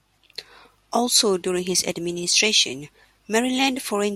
Also during his administration, Maryland foreign